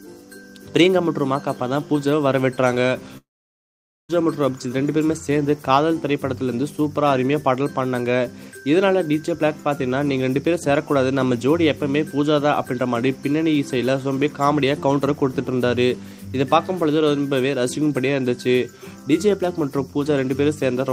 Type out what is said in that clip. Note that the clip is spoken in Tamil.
பிரியங்கா மற்றும் மாக்காப்பா தான் பூஜாவை வரவேற்றாங்க பூஜா மற்றும் அபிஜித் ரெண்டு பேருமே சேர்ந்து காதல் திரைப்படத்துலேருந்து சூப்பராக அருமையாக பாடல் பாடினாங்க இதனால் டிஜே பிளாக் பார்த்தீங்கன்னா நீங்கள் ரெண்டு பேரும் சேரக்கூடாது நம்ம ஜோடி எப்போவுமே பூஜா தான் அப்படின்ற மாதிரி பின்னணி இசையில் ரொம்ப காமெடியாக கவுண்டரை கொடுத்துட்டு இருந்தார் இதை பார்க்கும் பொழுது ரொம்பவே ரசிக்கும்படியாக இருந்துச்சு டிஜே பிளாக் மற்றும் பூஜா ரெண்டு பேரும் சேர்ந்த